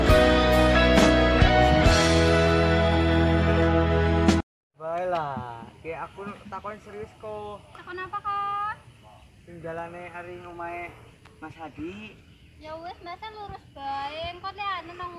serius ko. Ako na pa ka? Tinggalane ari umahe Mas Hadi. Ya wis, Mas lurus bae. Engko liane nang